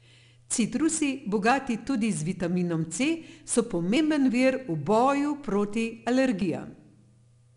Citrusi, bogati tudi z vitaminom C, so pomemben vir v boju proti alergijam.